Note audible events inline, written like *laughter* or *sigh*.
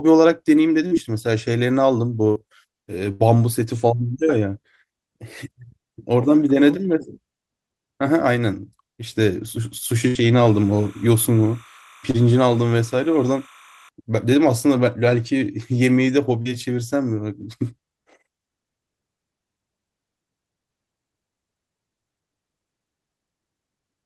olarak deneyeyim dedim işte mesela şeylerini aldım bu e, bambu seti falan diyor ya. Oradan bir denedim Aha, aynen. İşte su- sushi şeyini aldım o yosunu, pirincini aldım vesaire. Oradan ben- dedim aslında ben- belki *laughs* yemeği de hobiye çevirsem mi?